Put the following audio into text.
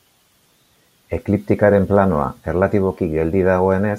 Ekliptikaren planoa, erlatiboki geldi dagoenez,